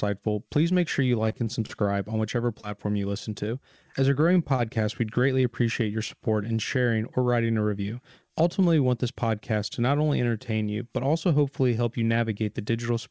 insightful, please make sure you like and subscribe on whichever platform you listen to. As a growing podcast, we'd greatly appreciate your support in sharing or writing a review. Ultimately, we want this podcast to not only entertain you, but also hopefully help you navigate the digital